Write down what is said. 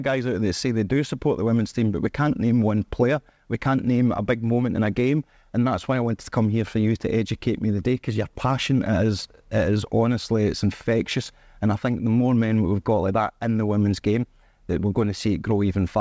of guys out there that say they do support the women's team, but we can't name one player. We can't name a big moment in a game. And that's why I wanted to come here for you to educate me today, because your passion is, it is honestly, it's infectious. And I think the more men we've got like that in the women's game, that we're going to see it grow even